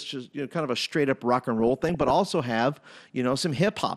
just you know, kind of a straight up rock and roll thing, but also have, you know, some hip hop